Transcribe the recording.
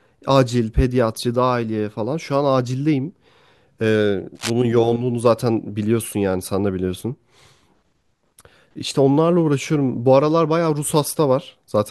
Acil, pediatri, dahiliye falan. Şu an acildeyim. E, bunun yoğunluğunu zaten biliyorsun yani sen de biliyorsun. İşte onlarla uğraşıyorum. Bu aralar bayağı Rus hasta var. Zaten